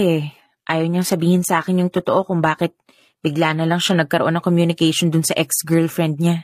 Ayaw niyang sabihin sa akin yung totoo kung bakit bigla na lang siya nagkaroon ng communication dun sa ex-girlfriend niya.